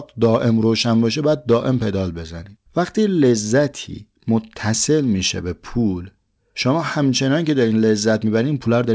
دائم روشن باشه باید دائم پدال بزنید وقتی لذتی متصل میشه به پول شما همچنان که دارین لذت میبرین این رو دارین